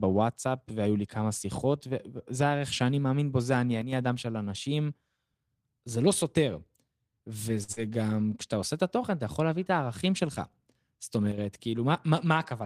בוואטסאפ, והיו לי כמה שיחות, וזה הערך שאני מאמין בו, זה אני, אני אדם של אנשים. זה לא סותר. וזה גם, כשאתה עושה את התוכן, אתה יכול להביא את הערכים שלך. זאת אומרת, כאילו, מה, מה, מה הכוונה?